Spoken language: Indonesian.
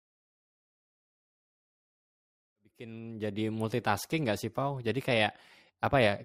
tuh bener-bener nggak ada jeda. Online tuh juga bikin jadi multitasking nggak sih, Pau? Jadi kayak apa ya?